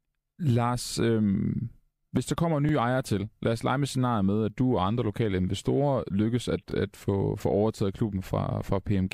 Lars, øh, hvis der kommer en ny ejer til, lad os lege med scenariet med, at du og andre lokale investorer lykkes at, at få, få overtaget klubben fra, fra PMG.